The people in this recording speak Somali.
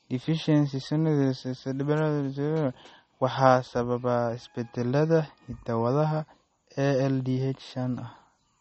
Deficiency Succinic semialdehyde dehydrogenase (SSADH) waxaa sababa isbeddellada hidda-wadaha ALDH shan A hal.